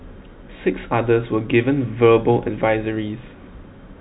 six others were given verbal advisories